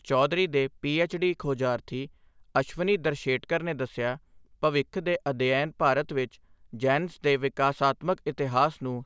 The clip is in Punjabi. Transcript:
ਚੌਧਰੀ ਦੇ ਪੀ ਐੱਚ.ਡੀ. ਖੋਜਾਰਥੀ ਅਸ਼ਵਨੀ ਦਰਸ਼ੇਟਕਰ ਨੇ ਦੱਸਿਆ, ਭਵਿੱਖ ਦੇ ਅਧਿਐਨ ਭਾਰਤ ਵਿੱਚ ਜੈਨਸ ਦੇ ਵਿਕਾਸਾਤਮਕ ਇਤਿਹਾਸ ਨੂੰ